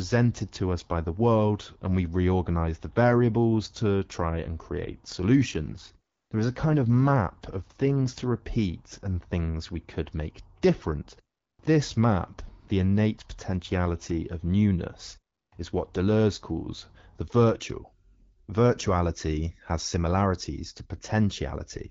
presented to us by the world, and we reorganise the variables to try and create solutions. There is a kind of map of things to repeat and things we could make different. This map, the innate potentiality of newness, is what Deleuze calls the virtual. Virtuality has similarities to potentiality,